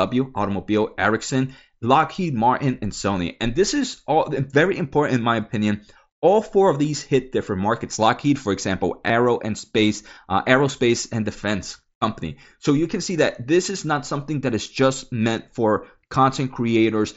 Automobile, Ericsson, Lockheed Martin, and Sony. And this is all very important in my opinion. All four of these hit different markets. Lockheed, for example, aero and space, uh, aerospace and defense company. So you can see that this is not something that is just meant for content creators.